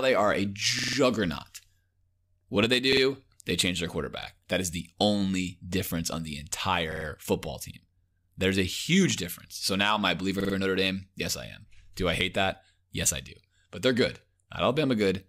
they are a juggernaut. What did they do? They changed their quarterback. That is the only difference on the entire football team. There's a huge difference. So now, am I a believer in Notre Dame? Yes, I am. Do I hate that? Yes, I do. But they're good. Not Alabama good,